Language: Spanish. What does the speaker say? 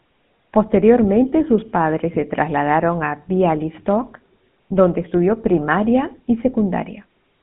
Posteriormente sus padres se trasladaron a Białystok, donde estudió primaria y secundaria.